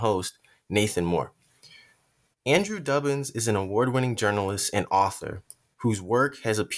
host, Nathan Moore. Andrew Dubbins is an award winning journalist and author whose work has appeared